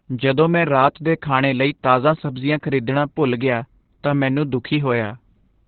ਜਦੋਂ ਮੈਂ ਰਾਤ ਦੇ ਖਾਣੇ ਲਈ ਤਾਜ਼ਾ ਸਬਜ਼ੀਆਂ ਖ਼ਰੀਦਣਾ ਭੁੱਲ ਗਿਆ ਤਾਂ ਮੈਨੂੰ ਦੁਖੀ ਹੋਇਆ।